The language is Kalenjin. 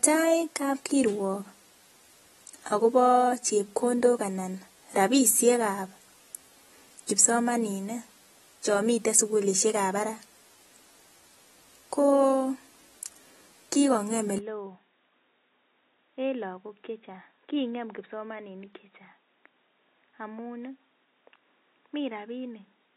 Kotaii kapkirwok akopo chepkondok anan ropisiek ap kipsomaninik chomiten sukulishek ap barak ko kikongem oleo eng laakok chechang king'em kipsomaninik chechang amun mi rapinik